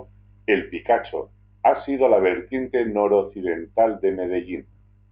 El Picacho ha sido la vertiente noroccidental de Medellín.